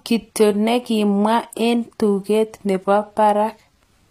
kito ne kemwa alot eng tuget nebo barak